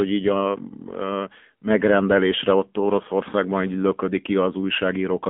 hogy így a, a megrendelésre ott Oroszországban így löködik ki az újságírókat